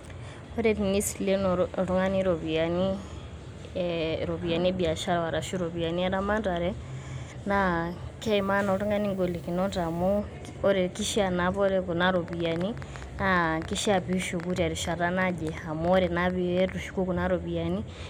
Ore tenisilenu oltung'ani iropiani e biashara arashu iropiani e ramatare naa keimaa naa oltung'ani ing'olikinot amu ore kishaa naa ore kuna ropiani kishaa piishuku terishata naje amu ore naa piitu ishuku kuna ropiani,